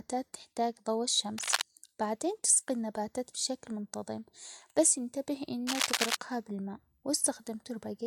تحتاج ضوء الشمس بعدين تسقي النباتات بشكل منتظم، بس انتبه إنه تغرقها بالماء ،واستخدم تربة